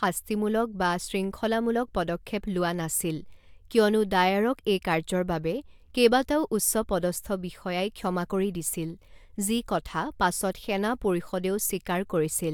শাস্তিমূলক বা শৃঙ্খলামূলক পদক্ষেপ লোৱা নাছিল কিয়নো ডায়াৰক এই কাৰ্যৰ বাবে কেইবাটাও উচ্চপদস্থ বিষয়াই ক্ষমা কৰি দিছিল, যিকথা পাছত সেনা পৰিষদেও স্বীকাৰ কৰিছিল।